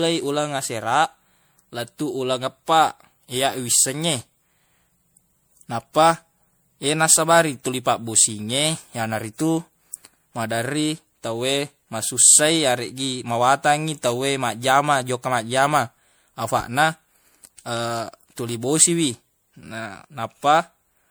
uleng asera lettuq uleng eppa ya wissengnge nappa ye nassabari tuli pabbosingnge yanaritu maderri tawwe masussai yareggi mawatangngi tawwe majjama jokka majjama afaq na tuli bosi wi na- nappa